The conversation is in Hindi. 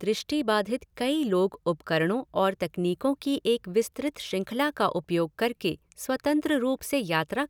दृष्टिबाधित कई लोग उपकरणों और तकनीकों की एक विस्तृत श्रृंखला का उपयोग करके स्वतंत्र रूप से यात्रा